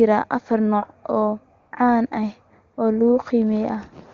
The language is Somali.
jira afar nooc oo caan ah oo leukemia ah.